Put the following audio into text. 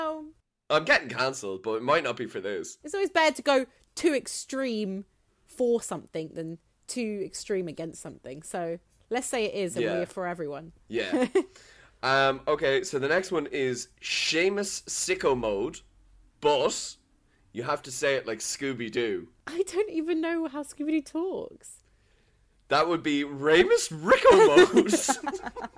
well. I'm getting cancelled, but it might not be for this. It's always better to go too extreme for something than too extreme against something. So let's say it is, and yeah. we're for everyone. Yeah. um, okay, so the next one is Seamus Sicko Mode, but you have to say it like Scooby Doo. I don't even know how Scooby Doo talks. That would be Ramus Ricko Mode.